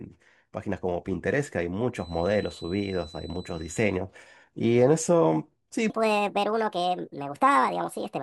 en páginas como Pinterest, que hay muchos modelos subidos, hay muchos diseños. Y en eso sí pude ver uno que me gustaba, digamos, sí, este